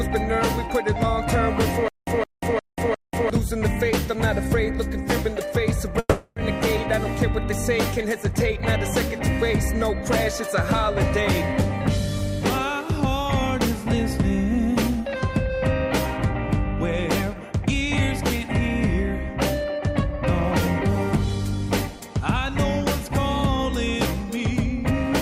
it's been earned. We put it long term before losing the faith, I'm not afraid, looking fear in the face. A renegade, I don't care what they say, can't hesitate, not a second to waste. No crash, it's a holiday.